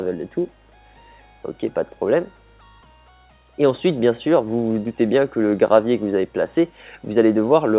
et tout. Ok, pas de problème. Et ensuite, bien sûr, vous vous doutez bien que le gravier que vous avez placé, vous allez devoir le